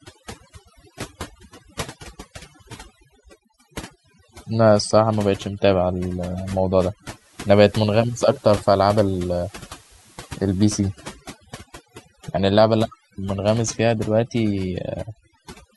لا الصراحة ما بقتش متابع الموضوع ده أنا بقيت منغمس أكتر في ألعاب البي سي يعني اللعبة اللي أنا منغمس فيها دلوقتي آه،